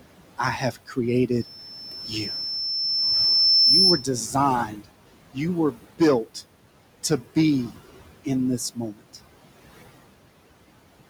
I have created you. You were designed, you were built to be in this moment.